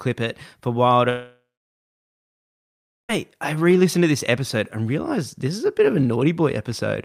clip it for Wild I, I re listened to this episode and realized this is a bit of a naughty boy episode.